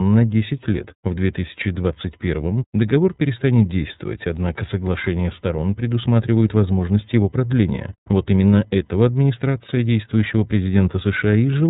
он на 10 лет, в 2021 договор перестанет действовать, однако соглашение сторон предусматривают возможность его продления. Вот именно этого администрация действующего президента США и